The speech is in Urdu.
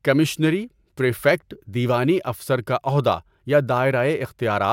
کمشنری، پریفیکٹ دیوانی افسر کا عہدہ یا دائرۂ اختیارات،